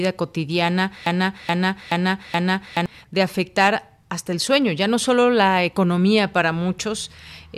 vida cotidiana de afectar hasta el sueño, ya no solo la economía para muchos,